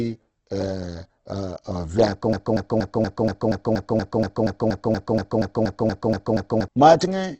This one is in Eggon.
mo achen